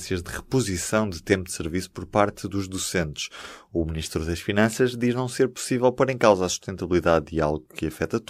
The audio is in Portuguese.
de reposição de tempo de serviço por parte dos docentes. O Ministro das Finanças diz não ser possível pôr em causa a sustentabilidade de algo que afeta